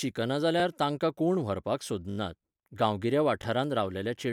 शिकना जाल्यार तांकां कोण व्हरपाक सोदनात, गांवगिऱ्या वाठारांत रावलेल्या चेडवांक.